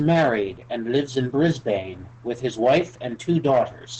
married and lives in Brisbane with his wife and two daughters.